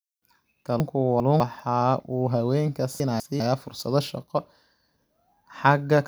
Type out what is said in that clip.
Kalluunku waxa uu haweenka siinayaa fursado shaqo xagga